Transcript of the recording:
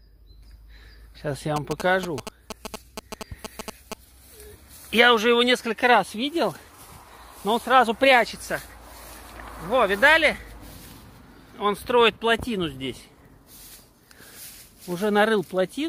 Сейчас я вам покажу. Я уже его несколько раз видел, но он сразу прячется. Во, видали? Видали? он строит плотину здесь. Уже нарыл плотину